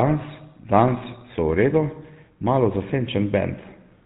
Dans Dans so v redu, malo zasenčen bend.